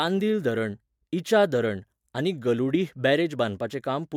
चांदील धरण, इचा धरण आनी गलुडीह बॅरेज बांदपाचें काम